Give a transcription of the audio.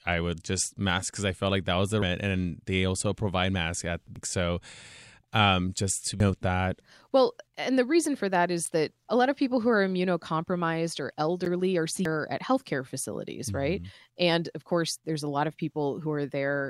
clinics, I would just mask because I felt like that was the requirement, and they also provide masks at the So um, just to note that. Well, and the reason for that is that a lot of people who are immunocompromised or elderly are seeking care at healthcare facilities, mm-hmm. right? And of course, there's a lot of people who are there